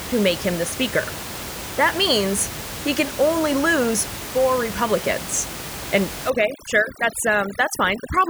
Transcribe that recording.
to make him the speaker. That means he can only lose four Republicans. And okay, sure, that's um that's fine. The problem